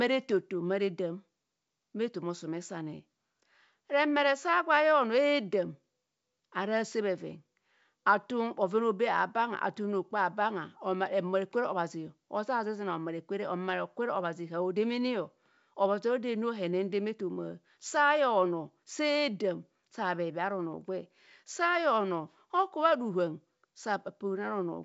eto eto mmare dam bha ethoma osomwsane remare sa agwo ayeng onoo sa redaam ara ase bheren a- thung bhoven aobe abanga athung ro kpai abanga homare kwe re obhazi ozerena homare kwere homare kwere obhazi haodemeə obhazi oro do henu enendeme ethoma saybn odo see daam sa abheebhee ara ono gwere. Sa ayeng onoo okubha ruhan sa apatro ara onoo